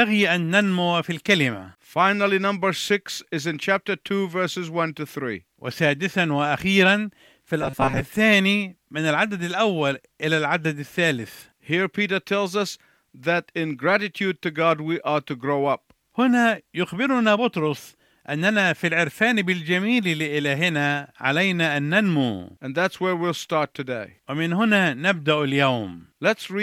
أن ننمو في الكلمة Finally number six is in chapter 2 verses 1 to 3 وسادسا وأخيرا في الأصحاح الثاني من العدد الأول إلى العدد الثالث Here Peter tells us that in gratitude to God we are to grow up هنا يخبرنا بطرس أننا في العرفان بالجميل لإلهنا علينا أن ننمو. And that's where we'll start today. ومن هنا نبدأ اليوم. Let's